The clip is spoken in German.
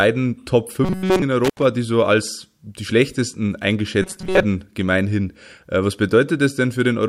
beiden Top 5 Ligen in Europa, die so als die schlechtesten eingeschätzt werden, gemeinhin. Äh, was bedeutet das denn für den